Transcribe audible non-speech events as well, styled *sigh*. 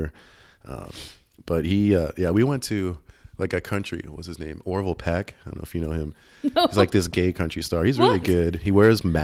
Um, but he, uh, yeah, we went to like a country. What's his name? Orville Peck. I don't know if you know him. *laughs* No. He's like this gay country star. He's what? really good. He wears